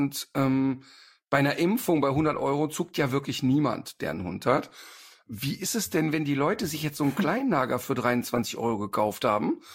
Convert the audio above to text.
Und ähm, bei einer Impfung bei 100 Euro zuckt ja wirklich niemand, der einen Hund hat. Wie ist es denn, wenn die Leute sich jetzt so ein Kleinlager für 23 Euro gekauft haben